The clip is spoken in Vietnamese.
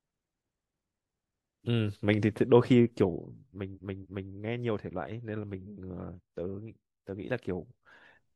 ừ mình thì đôi khi kiểu mình nghe nhiều thể loại ấy, nên là mình ờ, tớ nghĩ- tớ nghĩ là kiểu